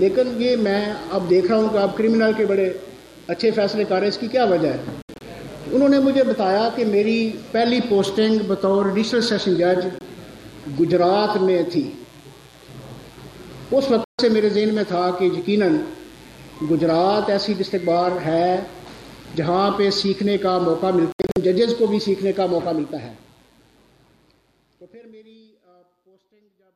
लेकिन ये मैं अब देख रहा हूँ कि आप क्रिमिनल के बड़े अच्छे फैसले कर रहे हैं इसकी क्या वजह है उन्होंने मुझे बताया कि मेरी पहली पोस्टिंग बतौर डिशनल सेशन जज गुजरात में थी उस वक़्त से मेरे जहन में था कि यकीनन गुजरात ऐसी बार है जहाँ पे सीखने का मौका मिलता है इवन जजेस को भी सीखने का मौका मिलता है तो फिर मेरी पोस्टिंग जब